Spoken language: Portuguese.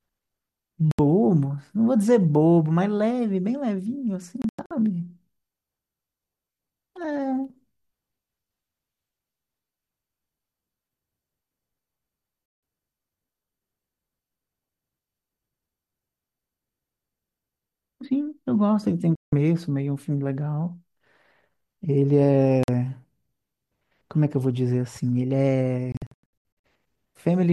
bobo. Não vou dizer bobo, mas leve, bem levinho, assim, sabe? É, sim, eu gosto. Ele tem um começo, meio um filme legal. Ele é, como é que eu vou dizer assim? Ele é family